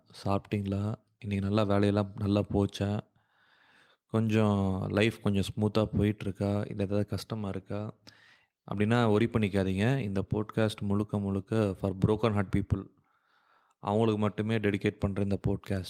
சாப்பிட்டீங்களா இன்றைக்கி நல்லா வேலையெல்லாம் நல்லா போச்சா கொஞ்சம் லைஃப் கொஞ்சம் ஸ்மூத்தாக போயிட்டுருக்கா இல்லை ஏதாவது கஷ்டமாக இருக்கா அப்படின்னா ஒரி பண்ணிக்காதீங்க இந்த போட்காஸ்ட் முழுக்க முழுக்க ஃபார் புரோக்கன் ஹார்ட் பீப்புள் அவங்களுக்கு மட்டுமே டெடிகேட் பண்ணுற இந்த போட்காஸ்ட்டை